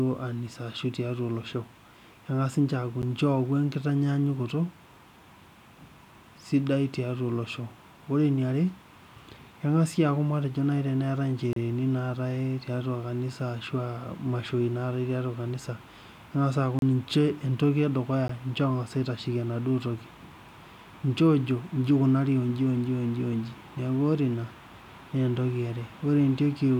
kanisa ashua tiatua olosho neng'as ninche aaku ninche ooku enkitanyaanyukoto sidai tiatua olosho ore eniare keng'as aaku teneetai imashoi naatai tiatua kanisa keng'as aaku ninche entoki edukuya ninche oong'as aitasheyie ena duo toki ninche oojo inji eikunari onji onji onji meeku ore ina naa entoki yare etoki